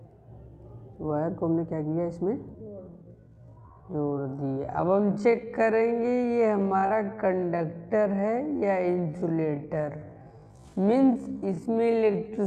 wire को हमने क्या किया इसमें जोड़ दिया अब हम चेक करेंगे ये हमारा कंडक्टर है या इंसुलेटर मीन्स इसमें